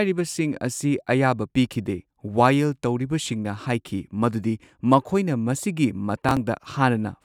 ꯍꯥꯏꯔꯤꯕꯁꯤꯡ ꯑꯁꯤ ꯑꯌꯥꯕ ꯄꯤꯈꯤꯗꯦ ꯋꯥꯌꯦꯜ ꯇꯧꯔꯤꯕꯁꯤꯡꯅ ꯍꯥꯏꯈꯤ ꯃꯗꯨꯗꯤ ꯃꯈꯣꯏꯅ ꯃꯁꯤꯒꯤ ꯃꯇꯥꯡꯗ ꯍꯥꯟꯅꯅ